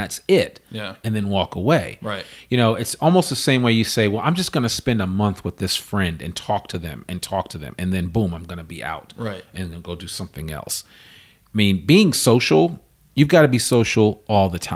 that's it. Yeah. And then walk away. Right. You know, it's almost the same way you say, well, I'm just going to spend a month with this friend and talk to them and talk to them. And then boom, I'm going to be out. Right. And then go do something else. I mean, being social you've got to be social all the time.